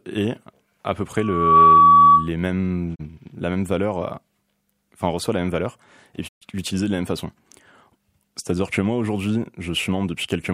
ait à peu près les mêmes, la même valeur reçoit la même valeur et puis l'utiliser de la même façon. C'est-à-dire que moi, aujourd'hui, je suis membre depuis quelques